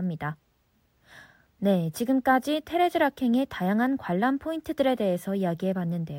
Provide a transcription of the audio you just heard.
합니다. 네, 지금까지 테레즈 라킹의 다양한 관람 포인트들에 대해서 이야기해 봤는데요.